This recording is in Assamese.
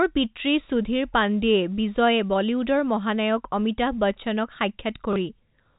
পিতৃ সুধীৰ পাণ্ডেয়ে বিজয়ে বলীউডৰ মহানায়ক অমিতাভ বচ্চনক সাক্ষাৎ কৰি